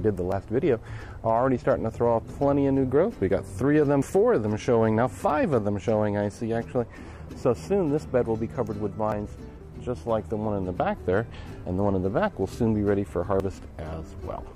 did the last video, are already starting to throw off plenty of new growth. We got three of them, four of them showing, now five of them showing, I see actually. So soon this bed will be covered with vines just like the one in the back there, and the one in the back will soon be ready for harvest as well.